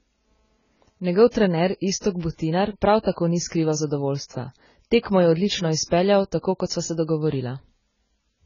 Njegov trener Iztok Butinar prav tako ni skrival zadovoljstva: "Tekmo je odlično izpeljal, tako kot sva se dogovorila.